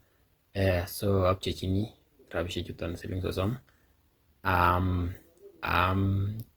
So apchechini rabishek chuton siling sosom aam